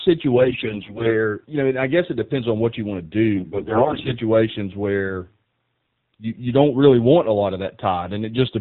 situations where you know, and I guess it depends on what you want to do, but there are situations where you you don't really want a lot of that tide, and it just